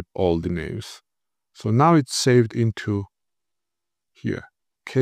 all the names. So now it's saved into here,